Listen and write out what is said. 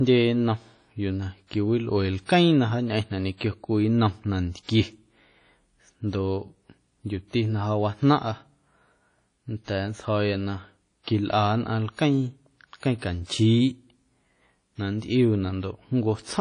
jndye nnom yuu na quiwilꞌue lqueeⁿ na jaañꞌeⁿnaꞌ ñequio cwii nnom nantquie ndoꞌ yuuti na ja wajnaⁿꞌa nnda̱a̱ nntsjo̱o̱ya quilꞌa nnꞌaⁿ lqueeⁿ lqueeⁿ canchiiꞌ na nntꞌiuunaꞌ ndoꞌ nncwo̱